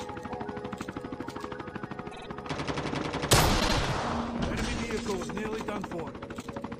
was nearly done for.